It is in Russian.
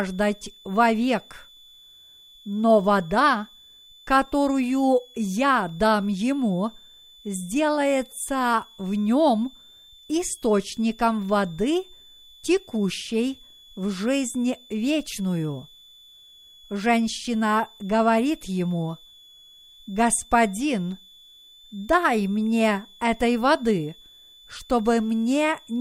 жаждать вовек». Но вода, которую я дам ему, сделается в нем источником воды, текущей в жизнь вечную. Женщина говорит ему, «Господин, дай мне этой воды, чтобы мне